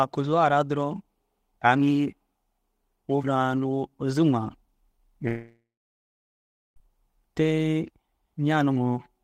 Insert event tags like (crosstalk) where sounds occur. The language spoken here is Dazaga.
aguzuu ara duro aŋ (hesitation) ŋûfur a nu ôzum ŋa Te « ñaa? » nuuwoo,